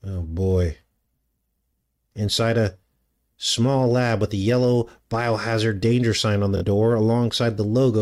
Oh boy inside a small lab with a yellow biohazard danger sign on the door alongside the logo